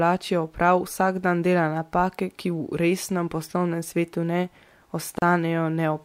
oblačijo prav, vsak dan dela napake, ki v resnem poslovnem svetu ne ostanejo